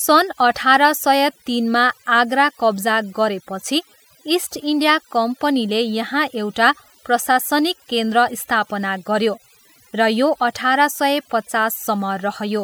सन् अठार सय तिनमा आगरा कब्जा गरेपछि, इस्ट इन्डिया कम्पनीले यहाँ एउटा प्रशासनिक केन्द्र स्थापना गऱ्यो र यो अठार सय पचाससम्म रह्यो।